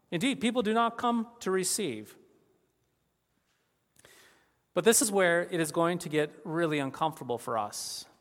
Indeed, people do not come to receive. But this is where it is going to get really uncomfortable for us.